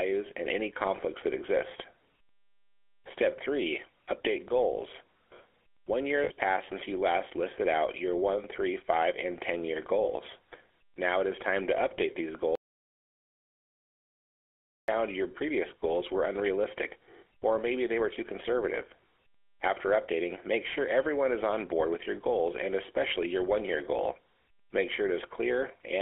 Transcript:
values, and any conflicts that exist. Step 3 Update goals. One year has passed since you last listed out your 1, 3, 5, and 10 year goals. Now it is time to update these goals found your previous goals were unrealistic, or maybe they were too conservative. After updating, make sure everyone is on board with your goals and especially your one year goal. Make sure it is clear and